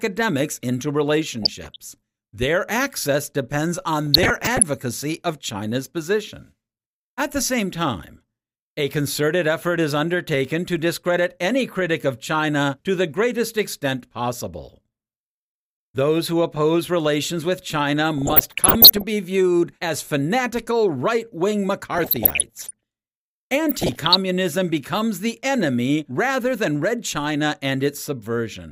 academics into relationships. Their access depends on their advocacy of China's position. At the same time, a concerted effort is undertaken to discredit any critic of China to the greatest extent possible. Those who oppose relations with China must come to be viewed as fanatical right wing McCarthyites. Anti communism becomes the enemy rather than Red China and its subversion.